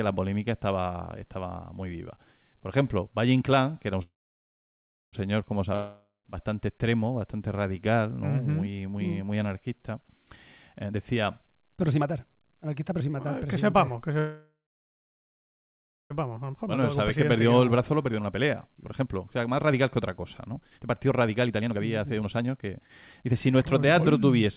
la polémica estaba, estaba muy viva. Por ejemplo, Valle Inclán, que era un señor, como sabéis, bastante extremo, bastante radical, muy, muy, mm. muy anarquista, eh, decía... Pero sin matar anarquista, pero sin matar. Ah, que sepamos, que sepamos. A lo mejor bueno, sabes que perdió el brazo, lo perdió en una pelea, por ejemplo. más radical que otra cosa, ¿no? Este partido radical italiano que había hace unos años que dice, si nuestro teatro tuviese